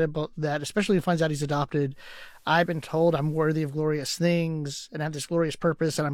it, that especially he finds out he's adopted I've been told I'm worthy of glorious things and have this glorious purpose and